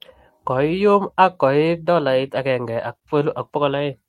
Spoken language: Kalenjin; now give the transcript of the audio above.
koium ak koiit $1,200.